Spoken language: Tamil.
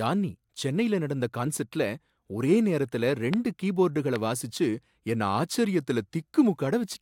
யான்னி, சென்னையில் நடந்த கன்சர்ட்ல ஒரே நேரத்தில ரெண்டு கீபோர்டுகளை வாசிச்சு என்ன ஆச்சரியத்துல திக்குமுக்காட